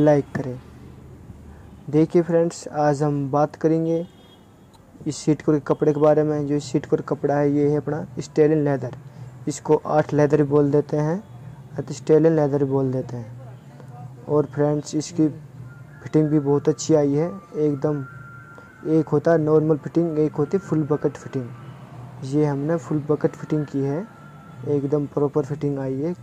like करें देखिए friends आज हम बात करेंगे इस सीट कवर के कपड़े के बारे में जो सीट कवर कपड़ा है ये है अपना स्टेलिन लेदर इसको आठ लेदर बोल देते हैं अत स्टेलिन लेदर बोल देते हैं और फ्रेंड्स इसकी फिटिंग भी बहुत अच्छी आई है एकदम एक होता है नॉर्मल फिटिंग एक होती फुल बकेट फिटिंग ये हमने फुल बकेट फिटिंग की है एकदम प्रॉपर फिटिंग आई है